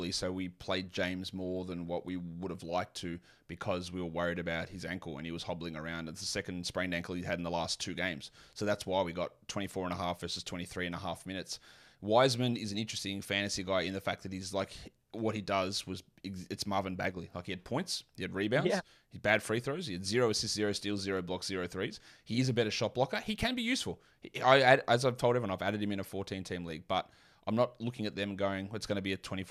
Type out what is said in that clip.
so we played James more than what we would have liked to because we were worried about his ankle and he was hobbling around. It's the second sprained ankle he had in the last two games, so that's why we got 24 and a half versus 23 and a half minutes." Wiseman is an interesting fantasy guy in the fact that he's like what he does was it's Marvin Bagley. Like he had points, he had rebounds, yeah. he had bad free throws, he had zero assists, zero steals, zero blocks, zero threes. He is a better shot blocker. He can be useful. I as I've told everyone, I've added him in a 14 team league, but I'm not looking at them going it's going to be a 24